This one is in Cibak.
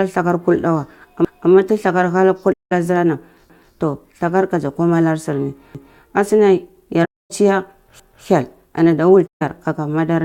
sakar kulda weh ana ti thakar hana kulda ana zurana tho thakar kazi kuma anar surni asuna yara tsiya hyel ana da wole tiyar kaka madar